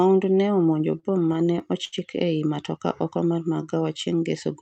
mahundu ne omuojo mbom mane ochik ei matoka oko mar magawano chieng' ngeso